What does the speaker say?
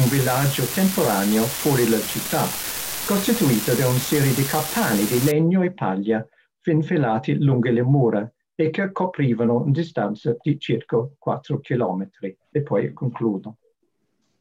un villaggio temporaneo fuori la città, costituito da una serie di capanni di legno e paglia finfilati lungo le mura, e che coprivano una distanza di circa 4 km. E poi concludo.